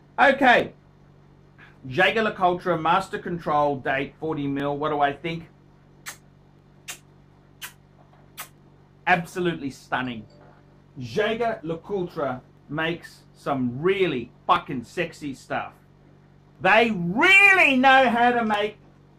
Okay. Jaguar Culture, Master Control, date 40 mil. What do I think? Absolutely stunning. Jaguar LeCoultre makes some really fucking sexy stuff. They really know how to make